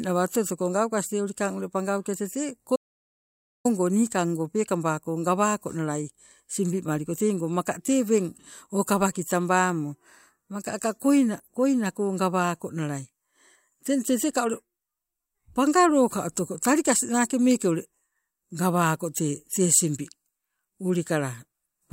nawa oto otokas, tee ulikang pangauke tete ogo niikango peekabako gawakonalai simbi maliko teego maka tee weng o kawaka tabamo maka aka koina, koinako gawakonalai. Teng tete ka ule pangaloka otoko talikas nake meeke ule gawako tee.